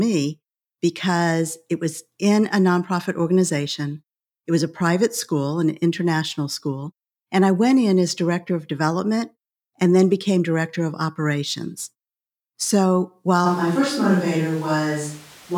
me because it was in a nonprofit organization. It was a private school, an international school. And I went in as director of development and then became director of operations. So while my first motivator was